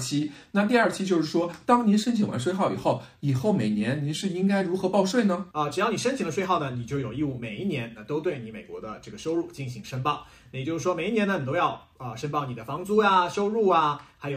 期，那第二期就是说，当您申请完税号以后，以后每年您是应该如何报税呢？啊，只要你申请了税号呢，你就有义务每一年那都对你美国的这个收入进行申报，也就是说每一年呢你都要啊申报你的房租啊、收入啊，还有